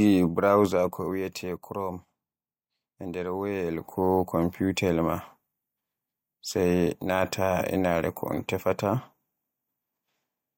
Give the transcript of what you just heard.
burawza ko wiyeete Crome e woyayel maaɗa ko kompiyutaayel maaɗa, sai naata inaare ko un tefaata.